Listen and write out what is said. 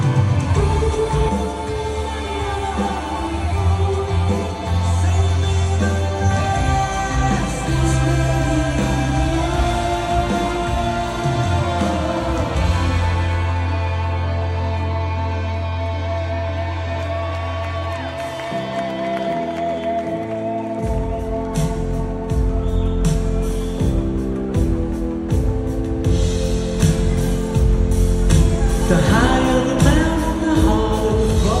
the high